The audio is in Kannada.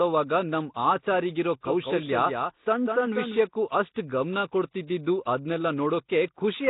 ಮಾಡೋವಾಗ ನಮ್ ಆಚಾರಿಗಿರೋ ಕೌಶಲ್ಯ, ಸಣ್ ಸಣ್ ವಿಷ್ಯಕ್ಕೂ ಅಷ್ಟ್ ಗಮ್ನ ಕೊಡ್ತಿದ್ದಿದ್ದು ಅದ್ನೆಲ್ಲ ನೋಡೋಕ್ಕೇ ಖುಷಿ